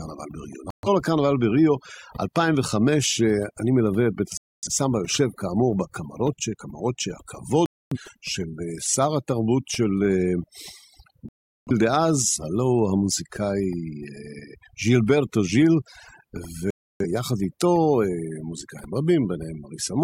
הקרנבל בריו. נחזור לקרנבל בריו, 2005, אה, אני מלווה את בית הספר לסמבה, יושב כאמור בקמרוצ'ה, קמרוצ'ה, הכבוד של אה, שר התרבות של... אה, דאז, הלו המוזיקאי אה, ז'ילברטו ז'יל, ויחד איתו אה, מוזיקאים רבים, ביניהם אריס אמון,